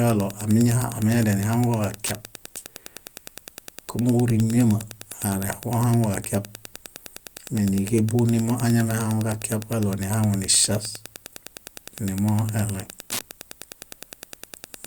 amiña- amiñadianihaŋuġoġakiab, kóġuurimiama alekohaŋuġakiab méniġebu nimoañamehaŋuġakiab kaɭonihaŋuniŝias nimueɭaĩ.